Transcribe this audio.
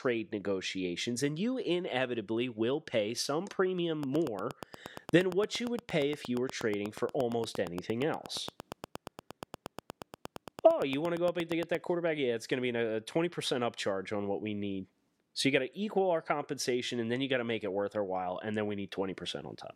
trade negotiations, and you inevitably will pay some premium more than what you would pay if you were trading for almost anything else. Oh, you want to go up to get that quarterback? Yeah, it's going to be a 20% upcharge on what we need. So you got to equal our compensation, and then you got to make it worth our while, and then we need 20% on top